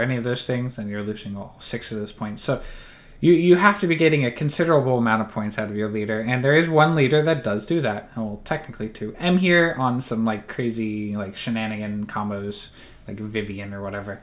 any of those things, then you're losing all six of those points. So, you you have to be getting a considerable amount of points out of your leader, and there is one leader that does do that. Well, technically two. Emhyr on some like crazy like shenanigan combos, like Vivian or whatever.